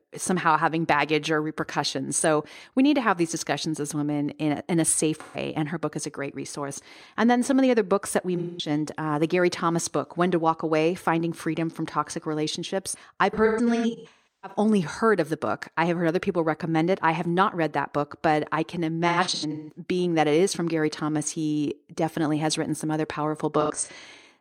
somehow having baggage or repercussions. So we need to have these discussions as women in a, in a safe way. And her book is a great resource. And then some of the other books that we mentioned uh, the Gary Thomas book, When to Walk Away Finding Freedom from Toxic Relationships. I personally have only heard of the book. I have heard other people recommend it. I have not read that book, but I can imagine, being that it is from Gary Thomas, he definitely has written some other powerful books,